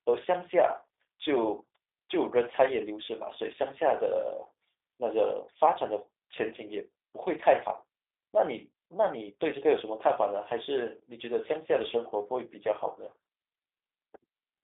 而乡下就就人才也流失嘛，所以乡下的那个发展的前景也不会太好。那你那你对这个有什么看法呢？还是你觉得乡下的生活会比较好呢？